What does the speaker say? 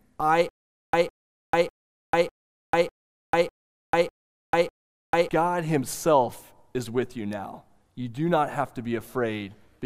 I God Himself is with you now. You do not have to be afraid